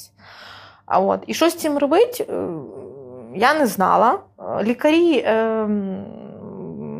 А от. І що з цим робить, е, я не знала. Лікарі, е,